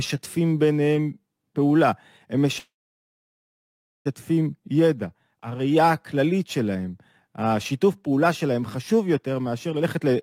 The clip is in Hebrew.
משתפים ביניהם פעולה, הם משתפים ידע, הראייה הכללית שלהם. השיתוף פעולה שלהם חשוב יותר מאשר ללכת